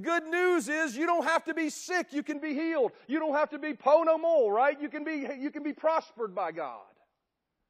good news is you don't have to be sick. You can be healed. You don't have to be po no more. right? You can be, you can be prospered by God.